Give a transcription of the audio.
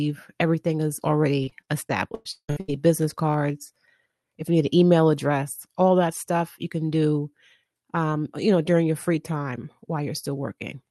leave, everything is already established. You know, if you need business cards, if you need an email address, all that stuff you can do um, you know, during your free time while you're still working.